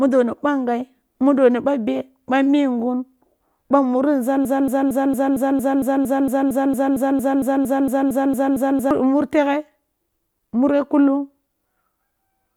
mud oni bangai, mud oni ba be ba mingun, ba murinzala mur- mur teghe mure kuhrng